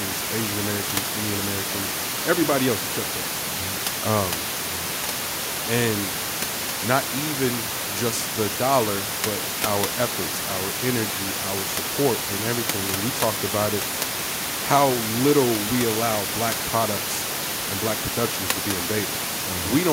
Asian Americans, Indian Americans, everybody else except for us. Mm-hmm. Um, mm-hmm. And not even just the dollar, but our efforts, our energy, our support, and everything. And we talked about it how little we allow black products and black productions to be in beta. Mm-hmm. We don't